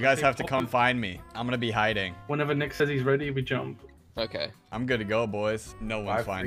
guys have to come find me. I'm gonna be hiding. Whenever Nick says he's ready, we jump. Okay. I'm good to go, boys. No one's finding